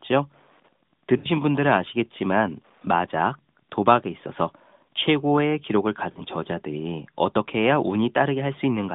드렸죠. 들으신 분들은 아시겠지만 마작, 도박에 있어서 최고의 기록을 가진 저자들이 어떻게 해야 운이 따르게 할 수 있는가에